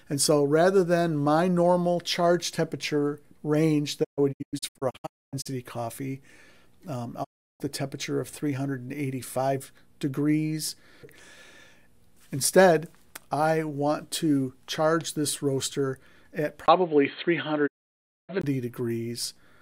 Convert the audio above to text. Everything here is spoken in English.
And so rather than my normal charge temperature range that I would use for a high density coffee. Um, I'll the temperature of 385 degrees. Instead, I want to charge this roaster at probably 370 degrees.